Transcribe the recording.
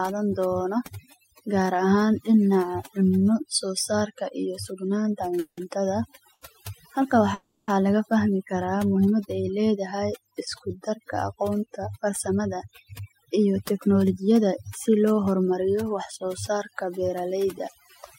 doono gaar ahan dinaca cunodha sosarka iyo sugnanta cuntadha marka waxa laga fahmi karaa muhiimada ay ledahay iskutarka aqoonta farsamada iyo technolojiyadha sidhi loo hormariyo wax sosaarka beera layda.